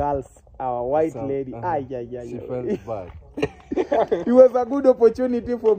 girl's our white lady. Uh -huh. Ay, yeah. she felt bad. it was a good opportunity for